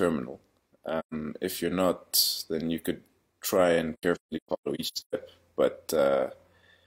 terminal. Um, if you're not, then you could try and carefully follow each step, but uh,